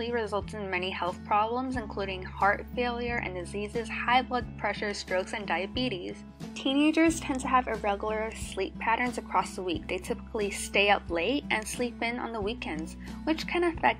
results in many health problems, including heart failure and diseases, high blood pressure, strokes, and diabetes. Teenagers tend to have irregular sleep patterns across the week. They typically stay up late and sleep in on the weekends, which can affect